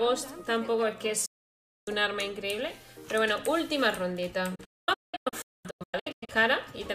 Ghost tampoco es que un arma increíble. Pero bueno, última rondita. Vamos a pillarnos Phantom, ¿vale? Que es cara y